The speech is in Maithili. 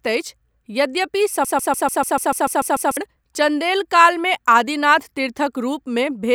अछि, यद्यपि चन्देल कालमे आदिनाथ तीर्थक रूपमे